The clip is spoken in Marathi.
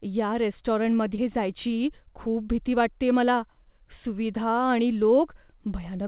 या रेस्टॉरंटमध्ये जायची खूप भीती वाटतेय मला. सुविधा आणि लोक, भयानकच